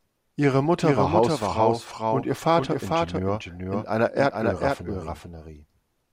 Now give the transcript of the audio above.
Ihre Mutter war Hausfrau und ihr Vater Ingenieur in einer Erdölraffinerie.